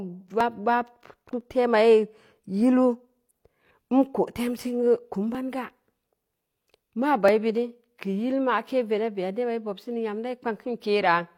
puktema yee yilu, n ko temsingu, kum banga, ma bai bini. geu yil ma’ke veneb beya neba i bob sin neu nyam dai kpang kin kera,